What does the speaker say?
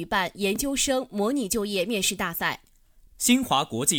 办研究生模拟就业面试大赛。新华国际